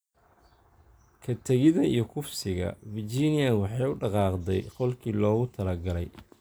Ka tagida iyo kufsiga, Virginia waxay u dhaqaaqday qolkii loogu talagalay.